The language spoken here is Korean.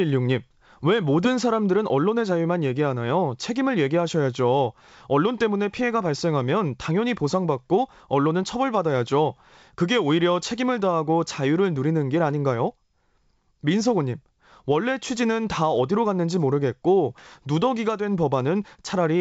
0116님. 왜 모든 사람들은 언론의 자유만 얘기하나요? 책임을 얘기하셔야죠. 언론 때문에 피해가 발생하면 당연히 보상받고 언론은 처벌받아야죠. 그게 오히려 책임을 다하고 자유를 누리는 길 아닌가요? 민석우님. 원래 취지는 다 어디로 갔는지 모르겠고 누더기가 된 법안은 차라리